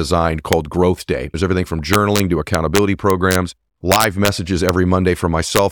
designed called Growth Day. There's everything from journaling to accountability programs, live messages every Monday from myself